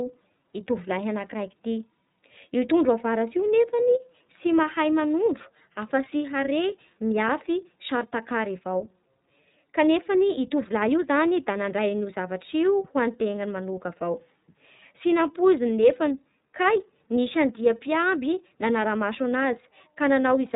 i tovolahy anakiraiky ty I tondro avaratsy io nefa tsy mahay manondro afa tsy hare miafy saro-takary avao, kanefany io tovolahy io nandray an'io zavatra io ho an'ny tenany manoka avao Tsy nampoiziny nefa kay nisy andia mpiamby ananara-maso anazy ka nanao